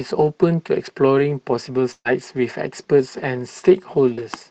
is open to exploring possible sites with experts and stakeholders